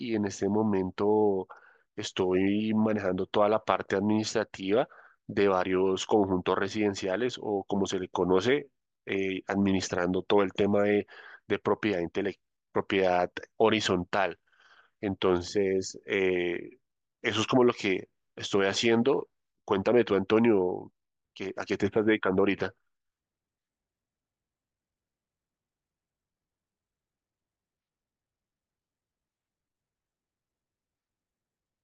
y en este momento estoy manejando toda la parte administrativa de varios conjuntos residenciales o como se le conoce, eh, administrando todo el tema de, de propiedad intele- propiedad horizontal. Entonces, eh, eso es como lo que estoy haciendo. Cuéntame tú, Antonio, qué ¿a qué te estás dedicando ahorita?